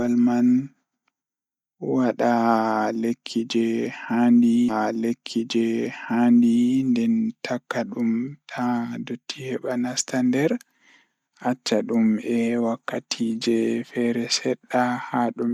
nder so tawii njiddaade